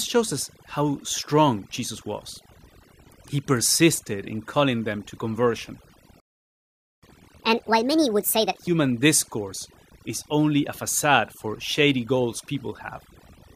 shows us how strong Jesus was. He persisted in calling them to conversion. And while many would say that human discourse is only a facade for shady goals people have.